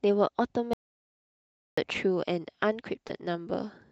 they will automatically through an encrypted number